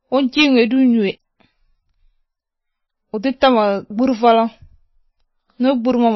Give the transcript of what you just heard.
unjiiŋi wédu uñuuwe, uttíta ma ɓúr foloŋ. Ndu uɓúr ma